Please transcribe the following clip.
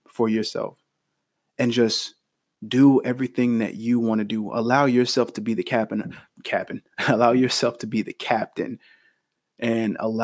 for yourself and just do everything that you want to do. Allow yourself to be the captain, captain. Allow yourself to be the captain and allow